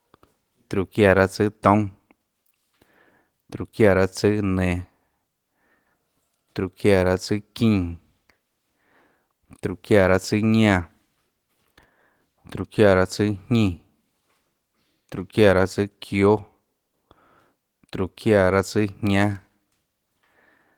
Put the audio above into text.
tróhå çiáã raâ tsùâ toúnâ, tróhå çiáã raâ tsùâ nenå. tróhå çiáã raâ tsùâ çínã, tróhå çiáã raâ tsùâ ñánã, tróhå çiáã raâ tsùâjñínã, tróhå çiáã raâ tsùâ çióâ, tróhå çiáã raâ tsùâ jñánâ,